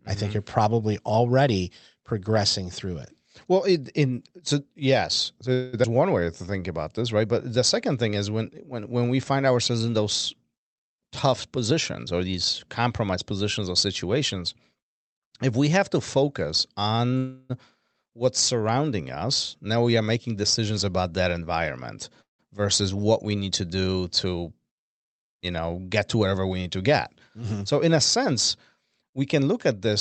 mm-hmm. I think mm-hmm. you're probably already progressing through it. Well, it, in so yes, so that's one way to think about this, right? But the second thing is when when when we find ourselves in those tough positions or these compromised positions or situations, if we have to focus on what's surrounding us, now we are making decisions about that environment versus what we need to do to you know get to wherever we need to get. Mm-hmm. So in a sense, we can look at this